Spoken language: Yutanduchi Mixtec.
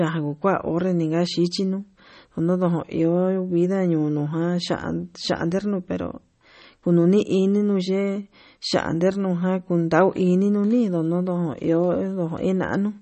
yakuu kua onré ninga xhichinuu undunu iho kuida ñunuján, nachan chantenru pero kununi ini nuu ye'e chander nuján ndau ini nduni nduninino iho ndo enanuu.